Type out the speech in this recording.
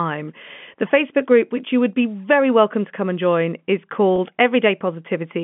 time. The Facebook group, which you would be very welcome to come and join, is called Everyday Positivity